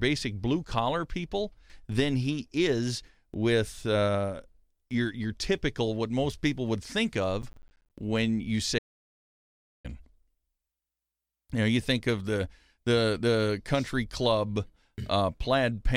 basic blue collar people than he is with uh, your your typical what most people would think of when you say You know, you think of the the the country club, uh, plaid